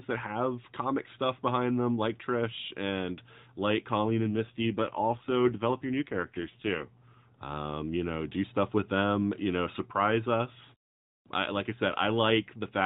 that have comic stuff behind them, like Trish and like Colleen and Misty, but also develop your new characters too. Um, you know, do stuff with them. You know, surprise us. I, like I said, I like the